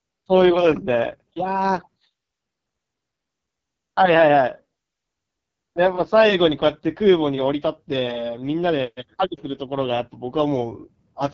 そういうことですね。いやー、はいはいはい。やっぱ最後にこうやって空母に降り立って、みんなでハグするところが、やっぱ僕はもう熱